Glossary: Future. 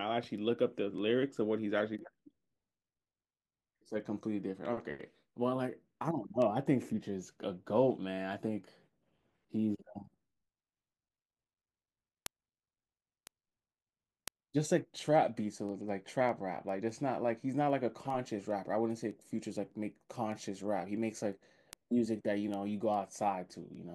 I'll actually look up the lyrics of what he's actually it's like completely different. Okay. Well, like I don't know. I think Future is a GOAT, man. I think he's just like trap beats, so it's like trap rap. Like it's not like he's not like a conscious rapper. I wouldn't say Future's like make conscious rap. He makes like music that, you know, you go outside to, you know,